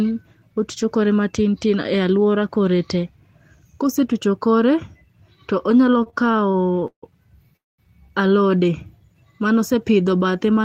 otucho kore matin tin e aluora kore te. Kosetucho kore, to onyalo kawo alode mane osepidho bathe